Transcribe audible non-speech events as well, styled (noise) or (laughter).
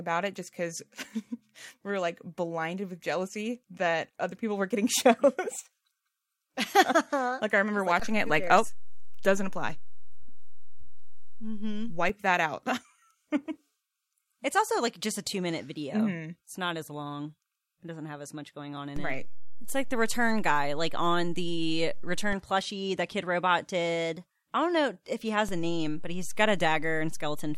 about it just because (laughs) we were like blinded with jealousy that other people were getting (laughs) shows. (laughs) like I remember watching it, like, oh, doesn't apply. Mm-hmm. Wipe that out. (laughs) it's also like just a two minute video. Mm-hmm. It's not as long. It doesn't have as much going on in it. Right. It's like the return guy, like on the return plushie that Kidrobot did. I don't know if he has a name, but he's got a dagger and skeleton